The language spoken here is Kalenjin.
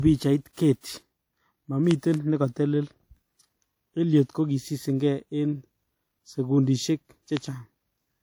Pichait,:Getty"mamiten nekatelel,"Elliot kokisiseng en sekundishek chehcaang.